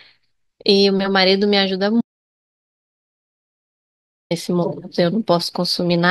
e o meu marido me ajuda nesse momento eu não posso consumir